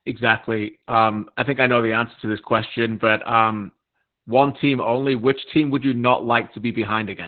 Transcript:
exactly um, i think i know the answer to this question but um, one team only which team would you not like to be behind